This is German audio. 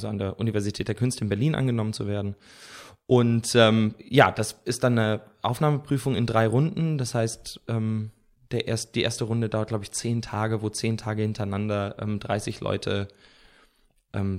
an der Universität der Künste in Berlin, angenommen zu werden. Und ähm, ja, das ist dann eine Aufnahmeprüfung in drei Runden. Das heißt, ähm, der erst, die erste Runde dauert, glaube ich, zehn Tage, wo zehn Tage hintereinander ähm, 30 Leute ähm,